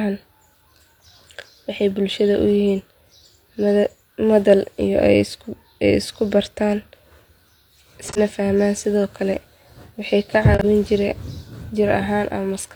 waxeey bulshada uyihiin oo isku bartaan iskuna fahmaan sido kale waxeey ka cawin jireen jir ahaan ama maskax